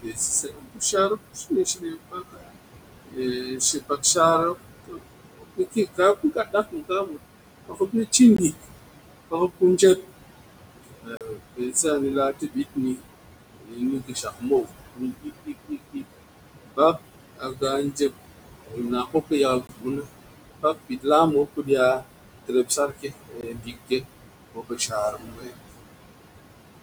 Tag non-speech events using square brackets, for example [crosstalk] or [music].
pe seize an ku shar mop shini-shini pak [hesitation] shar mop ni kat dak mɨ kaa mut, pak mop cin dick pak mop ku njep [hesitation] pe seise a ni le a tɨ bit ni [hesitation] kishak muw ni dick-dick pak a kaa em na ku mop kɨ yakal ka bukun mu be mop a shar mu wet.